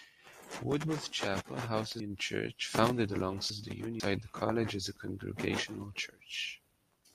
Woodworth Chapel houses the Union Church, founded alongside the college as a Congregational Church.